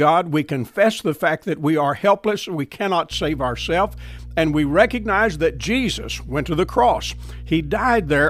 God. We confess the fact that we are helpless. We cannot save ourselves. And we recognize that Jesus went to the cross. He died there